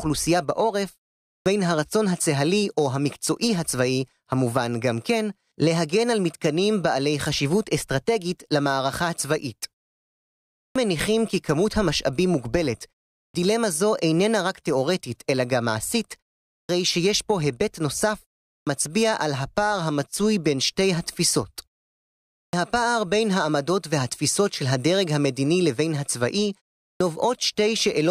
האוכלוסייה בעורף, ובין הרצון הצהלי או המקצועי הצבאי, המובן גם כן, להגן על מתקנים בעלי חשיבות אסטרטגית למערכה הצבאית. מניחים כי כמות המשאבים מוגבלת, ודילמה זו איננה רק תאורטית, אלא גם מעשית, הרי שיש פה היבט נוסף המצביע על הפער המצוי בין שתי התפיסות. מהפער בין העמדות והתפיסות של הדרג המדיני לבין הצבאי, נובעות שתי שאלות